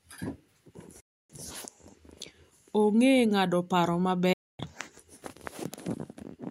Ong'e ng'ado paro maber.